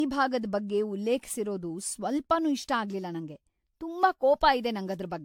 ಭಾಗದ್ ಬಗ್ಗೆ ಉಲ್ಲೇಖ್ಸಿರೋದು ಸ್ವಲ್ಪನೂ ಇಷ್ಟ ಆಗ್ಲಿಲ್ಲ ನಂಗೆ.. ತುಂಬಾ ಕೋಪ ಇದೆ ನಂಗದ್ರ್‌ ಬಗ್ಗೆ.